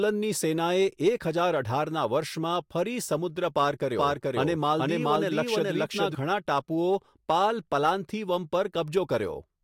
ચોલનની સેનાએ એક હજાર અઢારના વર્ષમાં ફરી સમુદ્ર પાર કર્યો, અને માલદીવ અને લક્ષદ્વીપના ઘણા ટાપુઓ પાલ પલાંથીવમ પર કબજો કર્યો.